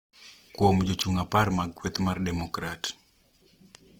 Kuon jochung` apar mag kweth mar Demokrat